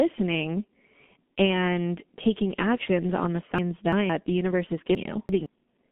listening and taking actions on the signs that the universe is giving you